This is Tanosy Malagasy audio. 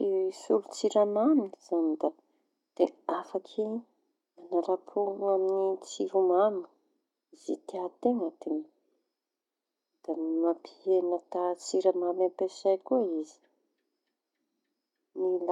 solon-tsiramamy da afaky mañaram-po amy tsiro mamy ze tian-teña de mampiheña taha-tsiramamy ampiasa koa izy. Ny